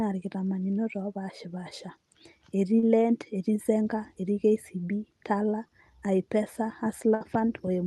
naa ilkitamanyu not oo paashi paasha etii lend, etii zenka, Kcb,Tala, i-pesa, hustle fund oo